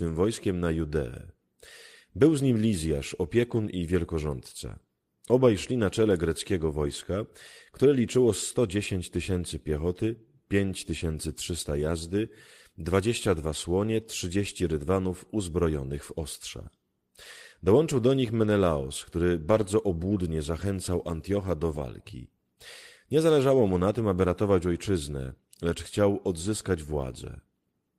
wojskiem na Judeę. Był z nim Lizjasz, opiekun i wielkorządca. Obaj szli na czele greckiego wojska, które liczyło 110 tysięcy piechoty, 5300 jazdy, 22 słonie, 30 rydwanów uzbrojonych w ostrza. Dołączył do nich Menelaos, który bardzo obłudnie zachęcał Antiocha do walki. Nie zależało mu na tym, aby ratować ojczyznę, lecz chciał odzyskać władzę.